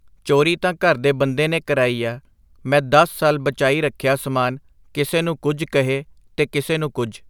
,ਚੋਰੀ ਤਾਂ ਘਰ ਦੇ ਬੰਦੇ ਨੇ ਕਰਾਈ ਆ? ਮੈਂ ਦਸ ਸਾਲ ਬਚਾਈ ਰੱਖਿਆ ਸਮਾਨ ਕਿਸੇ ਨੂੰ ਕੁੱਝ ਕਹਿ ਤੇ ਕਿਸੇ ਨੂੰ ਕੁੱਝ .